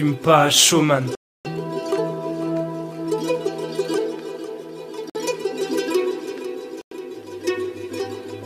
pas à showman.